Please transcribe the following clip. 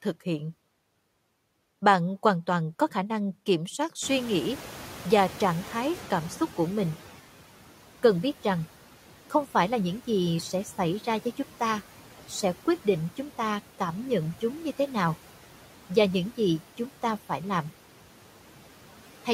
thực hiện bạn hoàn toàn có khả năng kiểm soát suy nghĩ và trạng thái cảm xúc của mình cần biết rằng không phải là những gì sẽ xảy ra với chúng ta sẽ quyết định chúng ta cảm nhận chúng như thế nào và những gì chúng ta phải làm thay